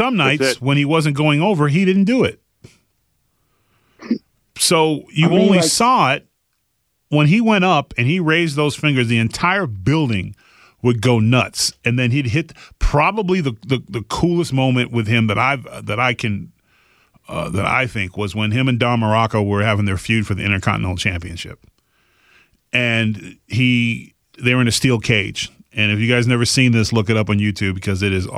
some nights when he wasn't going over, he didn't do it. So you I mean, only like, saw it when he went up and he raised those fingers, the entire building would go nuts. And then he'd hit probably the, the, the coolest moment with him that I've that I can uh, that I think was when him and Don Muraco were having their feud for the Intercontinental Championship. And he they were in a steel cage. And if you guys never seen this, look it up on YouTube because it is